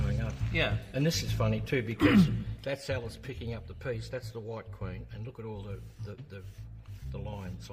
going up? Yeah. And this is funny too because that's Alice picking up the piece. That's the White Queen, and look at all the, the, the the lines